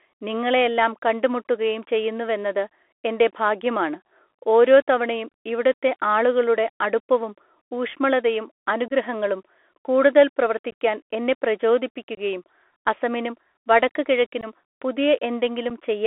നിങ്ങളെയെല്ലാം കണ്ടുമുട്ടുകയും ചെയ്യുന്നുവെന്നത് എന്റെ ഭാഗ്യമാണ്, ഓരോ തവണയും ഇവിടുത്തെ ആളുകളുടെ അടുപ്പവും ഊഷ്മളതയും അനുഗ്രഹങ്ങളും കൂടുതൽ പ്രവർത്തിക്കാൻ എന്നെ പ്രചോദിപ്പിക്കുകയും അസമിനും വടക്ക് കിഴക്കിനും പുതിയ എന്തെങ്കിലും